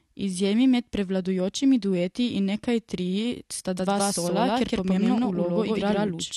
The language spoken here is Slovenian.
Izjemi med prevladujočimi dueti in nekaj trii sta dva sola, kjer pomembno vlogo igra luč.